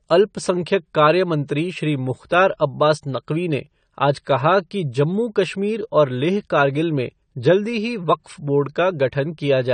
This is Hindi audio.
अल्पसंख्यक कार्य मंत्री श्री मुख़्तार अब्बास नक़वी ने आज कहा कि जम्मू कश्मीर और लेह कारगिल में जल्दी ही वक़्फ बोर्ड का गठन किया